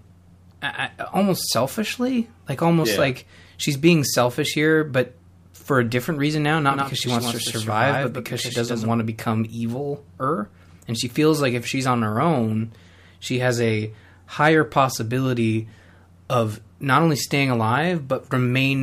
I, I, almost selfishly, like almost yeah. like she's being selfish here, but for a different reason now, not because she wants to survive, but because she doesn't want to become evil er. And she feels like if she's on her own, she has a higher possibility of not only staying alive, but remaining